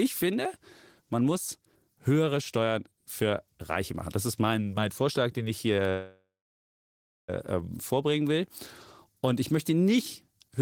Ich finde, man muss höhere Steuern für Reiche machen. Das ist mein, mein Vorschlag, den ich hier ähm, vorbringen will. Und ich möchte nicht